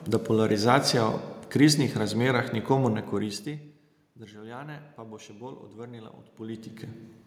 da polarizacija v kriznih razmerah nikomur ne koristi, državljane pa bo še bolj odvrnila od politike.